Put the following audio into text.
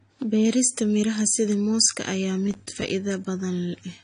Beerista miraha sida muuska ayaa ah mid faa'iido badan leh.